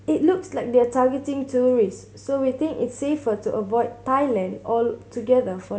it looks like they're targeting tourists so we think it's safer to avoid Thailand altogether for